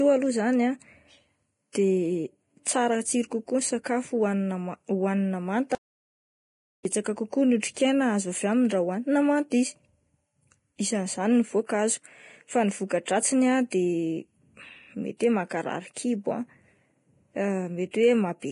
aloha zany ah de tsara tsiro kokoa ny sakafo hoanin-hohanina manta betsaka kokoa ny otrikaina azo avy aminy raha hohanina manta izy isan'izany ny voankazo, fa ny voka-dratsiny ah de mety hoe makarary kibo ah, mety hoe mahabe